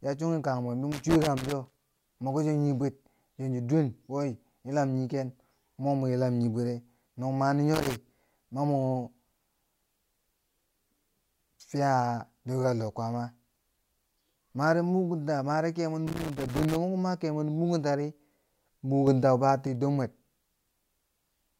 Yaa chunghi kabum mwem di mon chwyekanghum cho, moki chon nii bwir, yanzu duwen wo yilam nii ken, mo mwa yilam nii bwire, no mo mani nyori, ma mo fiya doka loh kwaama mare mugunta, mare kemwe nin mugunta, duwen no moki mwa ma kemwe nin mugunta ri, mugunta bo a tii dor mwer.